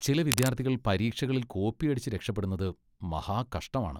ചില വിദ്യാർത്ഥികൾ പരീക്ഷകളിൽ കോപ്പിയടിച്ച് രക്ഷപ്പെടുന്നത് മഹാകഷ്ടമാണ്.